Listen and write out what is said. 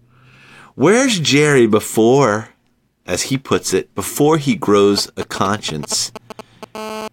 Where's Jerry before, as he puts it, before he grows a conscience